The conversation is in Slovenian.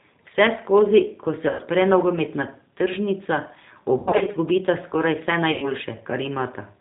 Vseskozi, ko se odpre nogometna tržnica, oba izgubita skoraj vse najboljše, kar imata.